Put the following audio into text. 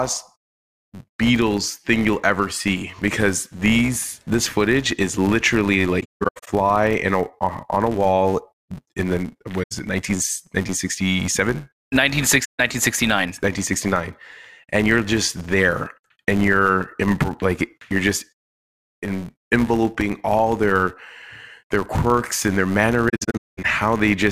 Beatles thing you'll ever see because these this footage is literally like you're a fly in a, on a wall in the was it 19, 1967 1969 1969 and you're just there and you're like you're just in, enveloping all their their quirks and their mannerisms and how they just